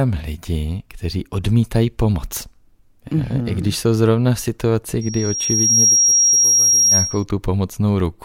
lidi, kteří odmítají pomoc. Mm-hmm. I když jsou zrovna v situaci, kdy očividně by potřebovali nějakou tu pomocnou ruku,